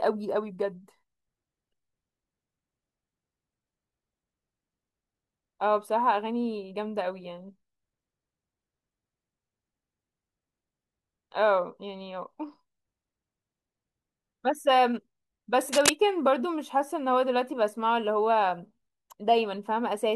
قوي قوي بجد اه بصراحه اغاني جامده قوي يعني اه يعني بس بس ذا ويكند برضو مش حاسه ان هو دلوقتي بسمعه اللي هو دايما فاهمه اساسي